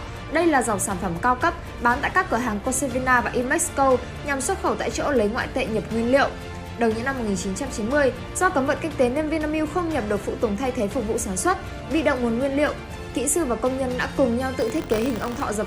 Đây là dòng sản phẩm cao cấp bán tại các cửa hàng Cosevina và Imexco nhằm xuất khẩu tại chỗ lấy ngoại tệ nhập nguyên liệu. Đầu những năm 1990, do cấm vận kinh tế nên Vinamilk không nhập được phụ tùng thay thế phục vụ sản xuất, bị động nguồn nguyên liệu. Kỹ sư và công nhân đã cùng nhau tự thiết kế hình ông thọ dập